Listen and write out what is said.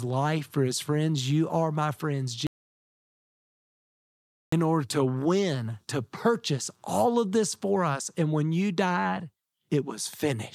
life for his friends. You are my friends. Jesus, in order to win, to purchase all of this for us. And when you died, it was finished.